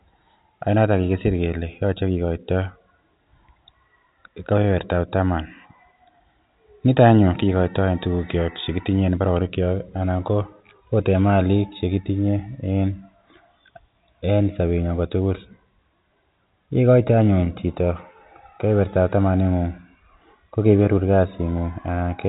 ak noton kigisiir kele yoche kigoito kebebertab taman, niton anyun kigoitoi tuguuk kyook chekitinye en imbaronik kyook anan ko oot en maliik chegitijnye en sobenyon kotugul, yegoito anyuun chito kebebertaab taman ingun kogeberuur kasiit ngung anna